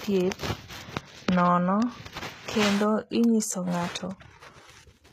thieth nono kendo inyiso ng'ato